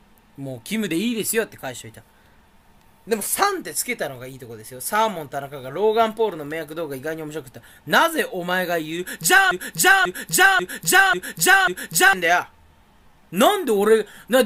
ん。もう、キムでいいですよって返しといた。でも、サンってつけたのがいいとこですよ。サーモン田中がローガン・ポールの迷惑動画意外に面白くった。なぜお前が言うじゃんだよなんで俺、な、